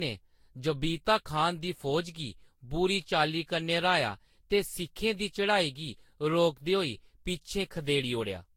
ने जबीता खान दी फौजा गी बुरी चाल्ली कन्नै र्‌हाएआ ते सिखें दी चढ़ाई गी रोकदे होई पिच्छें खदेड़ी ओड़ेआ।